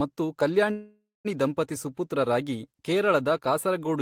ಮತ್ತು ಕಲ್ಯಾಣಿ ದಂಪತಿ ಸುಪುತ್ರರಾಗಿ ಕೇರಳದ ಕಾಸರಗೋಡು